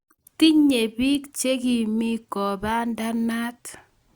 Tinye bik che kimii kopandanat